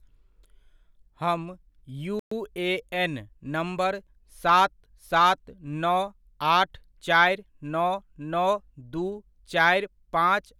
हम UAN. Number सात सात नौ आठ चारि नौ नौ दू चारि पाँच